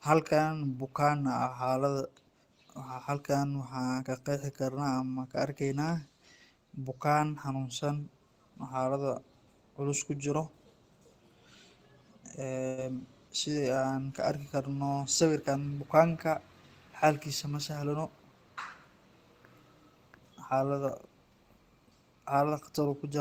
Halkaan bukaan aa xaalada,,halkaan waxaan ka qeexi karnaa ama ka arkeynaa ,bukaan xanuunsan oo xaalado culus kujiro sidi aan ka arki karno sawirkaan bukaanka xaalkisa ma sahlano ,xaalada qatar uu kujiraa